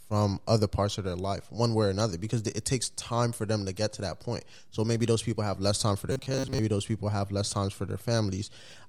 from other parts of their life, one way or another, because it takes time for them to get to that point. So maybe those people have less time for their kids. Maybe those people have less time for their families.